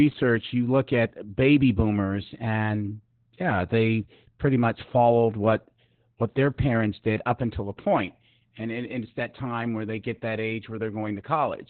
research, you look at baby boomers, and yeah, they pretty much followed what what their parents did up until a point, and, it, and it's that time where they get that age where they're going to college